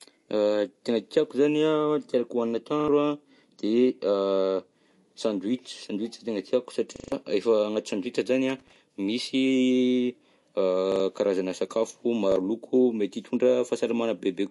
Tena tiàko zany an, tiàko ohanina antoandro an, de sandwich, sandwich tena tiàko satria efa agnaty sandwich zany an, misy karazana sakafo maro loko mety hitondra fahasalamana bebe